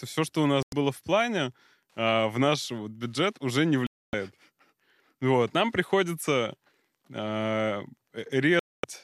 все, что у нас было в плане, а, в наш вот бюджет уже не влезает. Вот, нам приходится а, э, резать